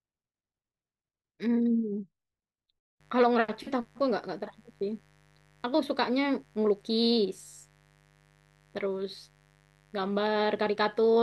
Hmm, kalau ngerajut aku nggak nggak terlalu sih. Aku sukanya ngelukis, terus gambar karikatur,